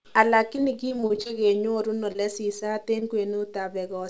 Alakini kimuche kenyorun ole sisat en kwenut ab egosiek